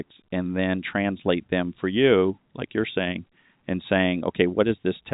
and then translate them for you, like you're saying, and saying, okay, what is this